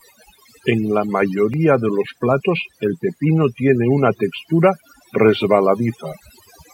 En la mayoría de los platos el pepino tiene una textura resbaladiza.